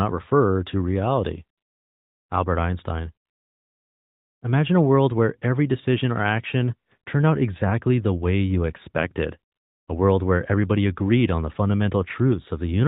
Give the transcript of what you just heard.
not refer to reality. Albert Einstein. Imagine a world where every decision or action turned out exactly the way you expected a world where everybody agreed on the fundamental truths of the